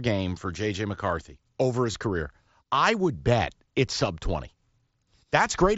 game for J.J. McCarthy over his career? I would bet it's sub 20. That's great